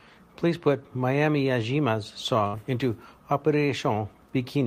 Please put maimi yajima's song onto Operación Bikini.